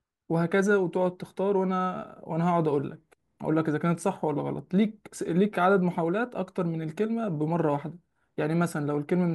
وهكذا وتقعد تختار وانا وانا هقعد اقول لك اقول لك اذا كانت صح ولا غلط ليك س- ليك عدد محاولات اكتر من الكلمه بمره واحده يعني مثلا لو الكلمه من